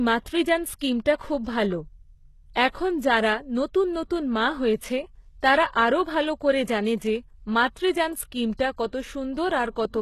মাতৃযান স্কিমটা খুব ভালো। এখন যারা নতুন নতুন মা হয়েছে, তারা আরও ভালো করে জানে যে মাতৃযান স্কিমটা কতো সুন্দর আর কত